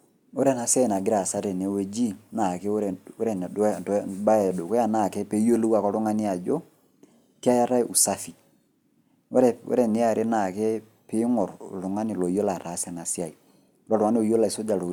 Ore ena siai nagira aasa tenewueji naake ore nedukuya entoki, embaye edukuya naake peeyiolou ake oltung'ani ajo keetai usafi. Ore eniare naake piing'orr oltung'ani loyiolo ataasa enasiai. Ore oltung'ani loyiolo aisuja iltokitin